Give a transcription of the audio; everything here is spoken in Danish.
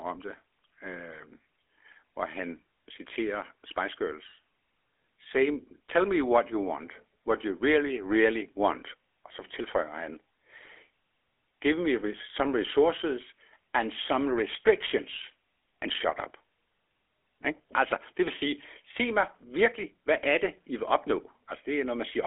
om det, øh, hvor han citerer Spice Girls. Same, tell me what you want. What you really, really want. Og så tilføjer han, give me some resources and some restrictions and shut up. Ikke? Altså, det vil sige, sig mig virkelig, hvad er det, I vil opnå? Altså, det er noget, man siger